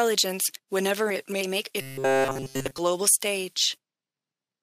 whenever it may make its way onto the global stage.